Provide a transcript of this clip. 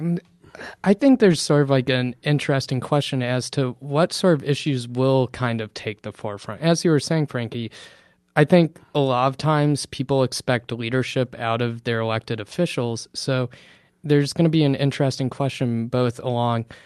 I think there's sort of like an interesting question as to what sort of issues will kind of take the forefront. As you were saying, Frankie, I think a lot of times people expect leadership out of their elected officials. So there's going to be an interesting question both along